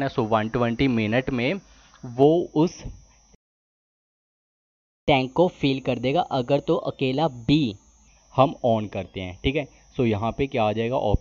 है so so, 120 minute में वो उस टैंक को फिल कर देगा अगर तो अकेला बी हम ऑन करते हैं ठीक है सो यहाँ पे क्या आ जाएगा ऑप्शन डी हमारा राइट right